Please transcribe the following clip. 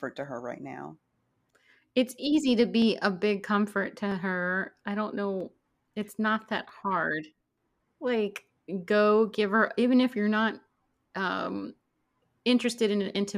to her right now. It's easy to be a big comfort to her. I don't know. It's not that hard. Like, go give her, even if you're not um, interested in an intimate